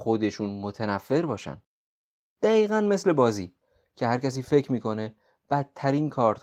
خودشون متنفر باشن دقیقا مثل بازی که هر کسی فکر میکنه بدترین کارت